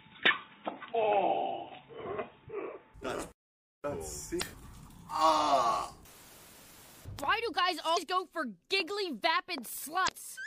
Whoa! That's, that's sick. Ah! Why do guys always go for giggly, vapid sluts?